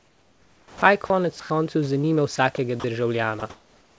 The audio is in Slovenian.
A kaj konec koncev zanima vsakega državljana?